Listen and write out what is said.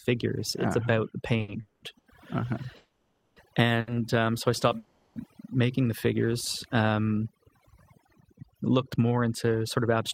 figures; it's uh-huh. about the paint. Uh-huh. And um, so I stopped making the figures. Um, looked more into sort of